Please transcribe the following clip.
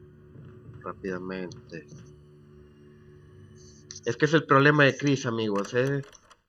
rápidamente. Es que es el problema de Chris, amigos, ¿eh?